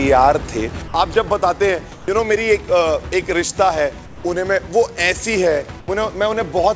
तैयार थे आप जब बताते हैं यू you नो know, मेरी एक एक रिश्ता है उन्हें मैं वो ऐसी है उन्हें मैं उन्हें बहुत